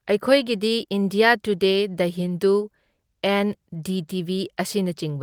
ꯑꯩꯈꯣꯏꯒꯤꯗꯤ India today the Hindu, N D T V ꯑꯁꯤꯅꯆꯤꯡꯕꯅꯤ꯫